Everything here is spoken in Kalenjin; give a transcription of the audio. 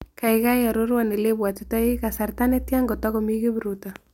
Gaigai arorwon elebwatitoi kasarta ne tian kotokomii kipruto